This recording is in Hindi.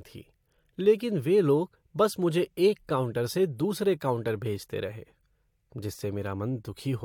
थी लेकिन वे लोग बस मुझे एक काउंटर से दूसरे काउंटर भेजते रहे जिससे मेरा मन दुखी